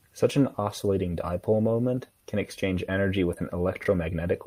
Such an oscillating dipole moment can exchange energy with an electromagnetic